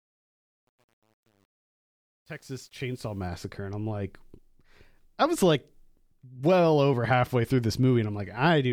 Letterboxd, I saw somebody mention Texas Chainsaw Massacre, and I'm like, I was like, well over halfway through this movie, and I'm like, I do